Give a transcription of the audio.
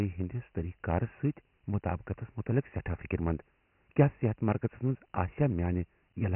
ہٕنٛدس طریقہٕ کارس سۭتۍ مطابقتس متعلق سٮ۪ٹھاہ فکر مند ۔ کیٛاہ صحت مرکزس منز آسیا میٛانہ